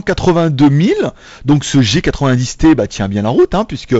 282 000. Donc ce G90T bah, tient bien la route, hein, puisque